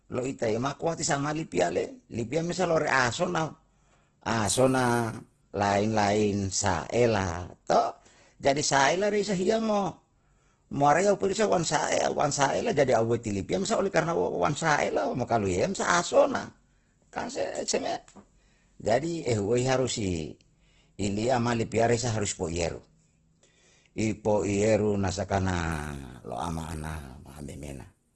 Lo itae mako atisama lipia le, lipia me salore asona asona lain lain saela jadi saela rei sa hiya mo moareya umperisa um an sahae? U an sahaela jadi auhuweti lipia sa oleh karna ua aum saelao, mo kalu i em sa'asona, kan se seme? Jadi ehuwei harus si lia ampiare sa harus poiyeru? Ipo'iyeru na saka na lo ama ana le mena